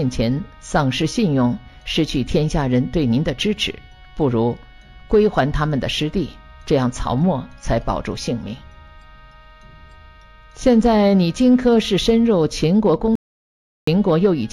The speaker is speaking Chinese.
前丧失信用，失去天下人对您的支持。不如归还他们的失地，这样曹沫才保住性命。现在你荆轲是深入秦国宫秦国又已